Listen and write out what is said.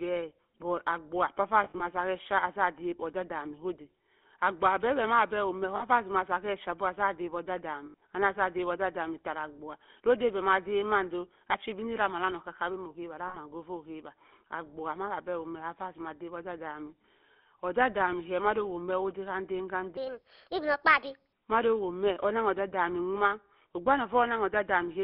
keh, but sbuagha fu ma atima ata ke esha adeadap odi-dama ka ade, abuagha mba pi ma atima ate eschip ade dewi odi-damma okde oabugh beh-beh kwo ma ate wscha beh ade adip odimdama aduagha ku-debeh ma adeb mando, achi-beh odi-dama ke ma owo de ka eden-kaden ibinokpabi ma do owo meh onanho odi-dama okpe wanne kwu mo onang odi-damma ke